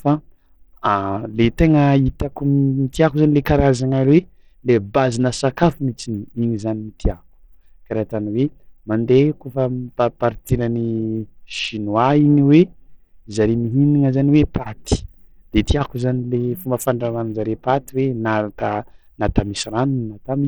le tegna hitako tiàko zany le karazagna r- hoe le base-na sakafo mihitsiny igny zany ny tiàko karaha tany hoe mandeha kofa am'parpartiran'ny chinois igny hoe zare mihinagna zany hoe paty de tiàko zany le fomba fandrahoan-jare paty hoe nata nata misy rano nata